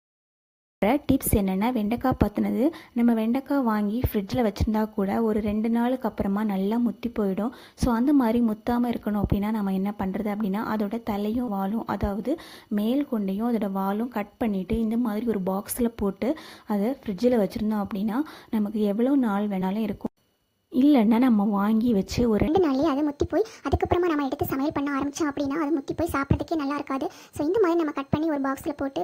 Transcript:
tips என்னென்னா வெண்டைக்காய் பற்றினது நம்ம வெண்டைக்காய் வாங்கி ஃப்ரிட்ஜில் வச்சுருந்தா கூட ஒரு ரெண்டு நாளுக்கு அப்புறமா நல்லா முத்தி போயிடும் ஸோ அந்த மாதிரி முத்தாமல் இருக்கணும் அப்படின்னா நம்ம என்ன பண்ணுறது அப்படின்னா அதோட தலையும் வாலும் அதாவது மேல் கொண்டையும் அதோடய வாலும் கட் பண்ணிவிட்டு இந்த மாதிரி ஒரு பாக்ஸில் போட்டு அதை ஃப்ரிட்ஜில் வச்சுருந்தோம் அப்படின்னா நமக்கு எவ்வளோ நாள் வேணாலும் இருக்கும் இல்லைன்னா நம்ம வாங்கி வச்சு ஒரு ரெண்டு நாள்லேயே அது முத்தி போய் அதுக்கப்புறமா நம்ம எடுத்து சமையல் பண்ண ஆரம்பித்தோம் அப்படின்னா அது முத்தி போய் சாப்பிட்றதுக்கே நல்லா இருக்காது ஸோ இந்த மாதிரி நம்ம கட் பண்ணி ஒரு பாக்ஸில் போட்டு